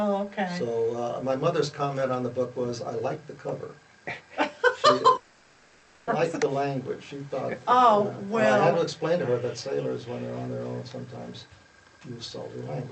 Oh, okay. So uh, my mother's comment on the book was, "I like the cover." like the language. She thought. Oh uh, well. I had to explain to her that sailors, when they're on their own, sometimes used salty language.